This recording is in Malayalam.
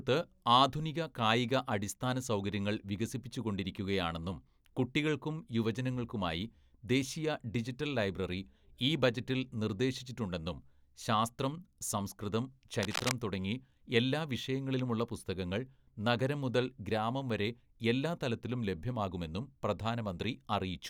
ആധുനിക കായിക അടിസ്ഥാന സൗകര്യങ്ങൾ വികസിപ്പിച്ചുകൊണ്ടിരിക്കുകയാണെന്നും കുട്ടികൾക്കും യുവജനങ്ങൾക്കുമായി ദേശീയ ഡിജിറ്റൽ ലൈബ്രറി ഈ ബജറ്റിൽ നിർദേശിച്ചിട്ടുണ്ടെന്നും ശാസ്ത്രം, സംസ്കൃതം, ചരിത്രം തുടങ്ങി എല്ലാ വിഷയങ്ങളിലുമുള്ള പുസ്തകങ്ങൾ നഗരംമുതൽ ഗ്രാമംവരെ എല്ലാ തലത്തിലും ലഭ്യമാകുമെന്നും പ്രധാനമന്ത്രി അറിയിച്ചു.